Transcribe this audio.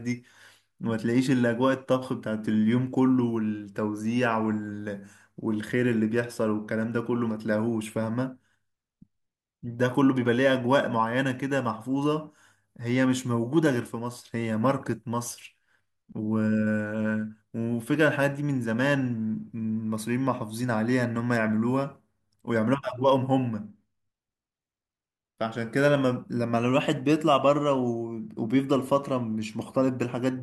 دي وما تلاقيش الاجواء الطبخ بتاعت اليوم كله والتوزيع وال والخير اللي بيحصل والكلام ده كله ما تلاقوهوش فاهمه ده كله بيبقى ليه أجواء معينة كده محفوظة هي مش موجودة غير في مصر هي ماركة مصر و... وفكرة الحاجات دي من زمان المصريين محافظين عليها إن هم يعملوها ويعملوها بأجواءهم هم فعشان كده لما لما الواحد بيطلع بره و... وبيفضل فترة مش مختلط بالحاجات